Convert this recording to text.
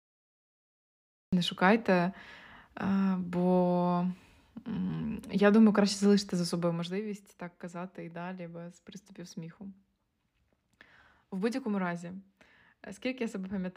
не шукайте, е, бо я думаю, краще залишити за собою можливість так казати і далі без приступів сміху. В будь-якому разі, е, скільки я себе